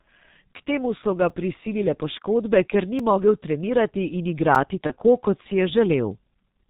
K temu so ga prisilile poškodbe, ker ni mogel trenirati in igrati tako, kot si je želel.